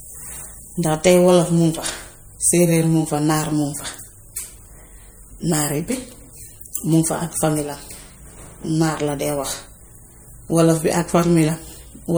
Ndaxte wolof muŋ fa, séeréer muŋ fa, naar muŋ fa. Naaray pëj muŋ fa ak famiyam. Naar la dee wax. Wolof bi ak famiyam